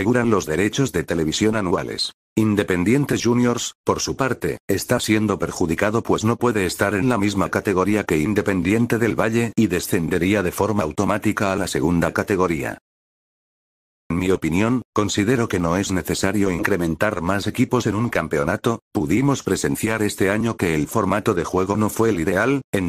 aseguran los derechos de televisión anuales. Independiente Juniors, por su parte, está siendo perjudicado pues no puede estar en la misma categoría que Independiente del Valle y descendería de forma automática a la segunda categoría. En mi opinión, considero que no es necesario incrementar más equipos en un campeonato, pudimos presenciar este año que el formato de juego no fue el ideal, en